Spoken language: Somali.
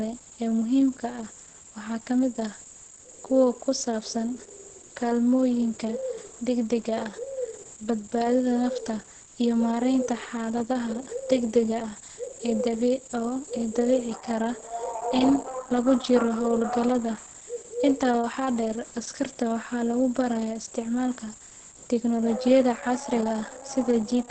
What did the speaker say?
kale ee muhiimka ah waxaa ka mid ah kuwa ku saabsan kaalmooyinka degdegga ah, badbaadada nafta, iyo maaraynta xaaladaha degdegga ah ee dhici kara inta lagu jiro howlgallada. Intaa waxaa dheer, askarta waxaa lagu barayaa isticmaalka tiknoolajiyada casriga ah sida